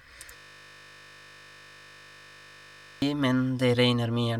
men det regner mye